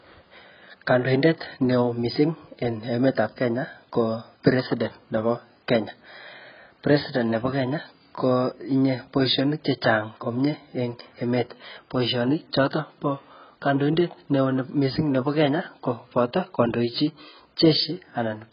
Kandoindet neoo missing en emet ap Kenya, ko president nebo Kenya. President nebo Kenya, kotinye boisonik chechang komyee eng emet. Boisonik chotok po kandoidet neo ne-missing nebo Kenya koboto kondochi jeshi anan